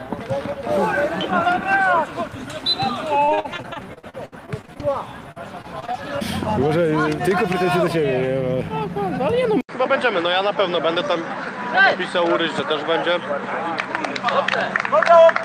Może tylko pretensje do siebie, nie? No. no ale nie no, my chyba będziemy, no ja na pewno będę tam pisał Uryś, że też będzie. Woda obca!